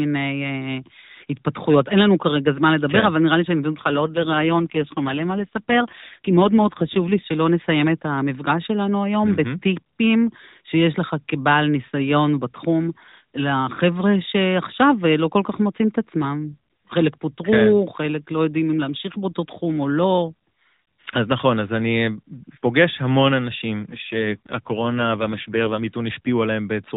מיני אה, התפתחויות. אין לנו כרגע זמן לדבר, כן. אבל נראה לי שאני מביא אותך לעוד לראיון, כי יש לך מלא מה לספר, כי מאוד מאוד חשוב לי שלא נסיים את המפגש שלנו היום mm-hmm. בטיפ. שיש לך כבעל ניסיון בתחום לחבר'ה שעכשיו אה, לא כל כך מוצאים את עצמם חלק פוטרו, כן. חלק לא יודעים אם להמשיך באותו תחום או לא. אז נכון, אז אני פוגש המון אנשים שהקורונה והמשבר והמיתון השפיעו עליהם בצורה